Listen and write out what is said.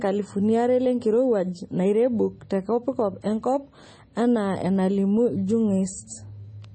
nkalifuni are lenkirowuaj nairebuk tekopikop enkop anaa enalimu Ljungqyist.